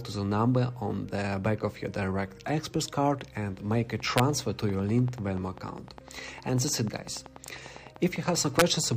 to the number on the back of your Direct Express card and make a transfer to your linked Venmo account. And that's it guys. If you have some questions